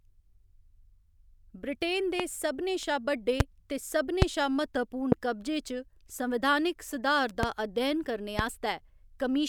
Britain दे सभनें शा बड्डे ते सभनें शा म्हत्तवपूर्ण कब्जे च संविधानक सधार दा अध्ययन करने आस्तै कमीशन